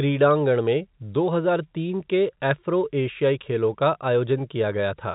क्रीड़ांगण में दो हजार तीन के एफ़्रो एशियाई खेलों का आयोजन किया गया था।